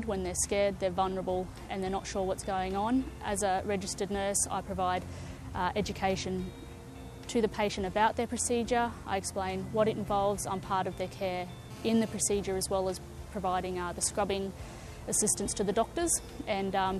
when they're scared, they're vulnerable and they're not sure what's going on. As a registered nurse I provide uh, education to the patient about their procedure, I explain what it involves, I'm part of their care in the procedure as well as providing uh, the scrubbing assistance to the doctors and um,